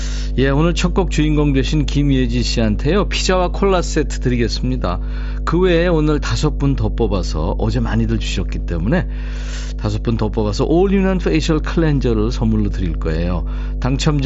예, 오늘 첫 곡 주인공 되신 김예지 씨한테요. 피자와 콜라 세트 드리겠습니다. 그 외에 오늘 다섯 분 더 뽑아서 어제 많이들 주셨기 때문에 다섯 분 더 뽑아서 올인원 페이셜 클렌저를 선물로 드릴 거예요. 당첨자는